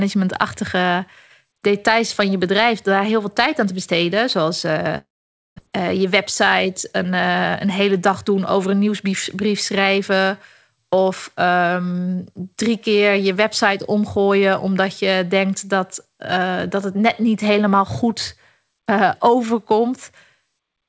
micromanagement-achtige details van je bedrijf, daar heel veel tijd aan te besteden, zoals eh, eh, je website, een, eh, een hele dag doen over een nieuwsbrief schrijven of ehm, drie keer je website omgooien omdat je denkt dat, eh, dat het net niet helemaal goed eh, overkomt.